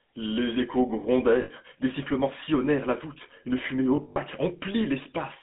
Les échos grondèrent, des sifflements sillonnèrent la voûte, une fumée opaque emplit l'espace.